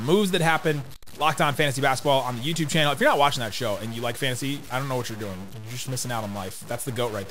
moves that happen. Locked On Fantasy Basketball on the YouTube channel. If you're not watching that show and you like fantasy, I don't know what you're doing. You're just missing out on life. That's the goat right